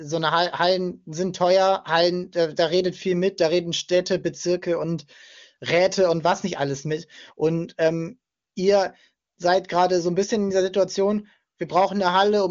so eine Hallen sind teuer, Hallen, da, da redet viel mit, da reden Städte, Bezirke und Räte und was nicht alles mit. Und ähm, ihr seid gerade so ein bisschen in dieser Situation, wir brauchen eine Halle, um